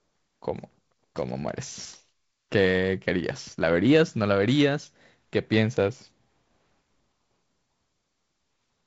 ¿Cómo? ¿Cómo mueres? ¿Qué querías? ¿La verías? ¿No la verías? ¿Qué piensas?